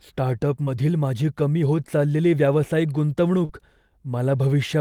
स्टार्टअपमधील माझी कमी होत चाललेली व्यावसायिक गुंतवणूक मला भविष्याबद्दल